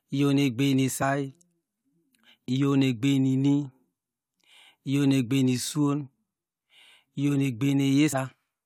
iyow nu egbein nu isay iyow nu egbein nu ini iyow nu egbein nu isay iyow nu igbem nu ini iyow nu igbem nu iswon iyow nu egbem nu iyisa